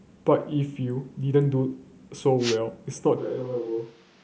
but if you didn't do so well it's not the end of the world